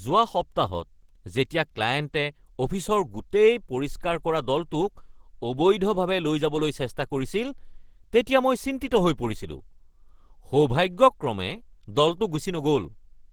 যোৱা সপ্তাহত যেতিয়া ক্লায়েণ্টে অফিচৰ গোটেই পৰিষ্কাৰ কৰা দলটোক অবৈধভাৱে লৈ যাবলৈ চেষ্টা কৰিছিল তেতিয়া মই চিন্তিত হৈ পৰিছিলোঁ। সৌভাগ্যক্ৰমে দলটো গুচি নগ’ল।